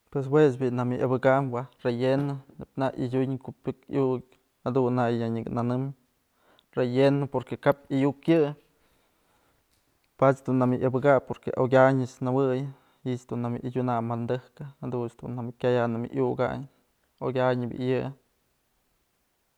Pues juech bi'i jawë abëkam waj relleno, nebya nak adyunën ko'o pyëk iukë jadun nak ya nyëka nënëm relleno porque kap ayu'uk yë padyë dun jawë abëkayn porque okyanëch jawëy ji'ich dun jawë adyunay më tëjkën jadun dun jawë kyayan jawë iukan okyanë bi'i yë.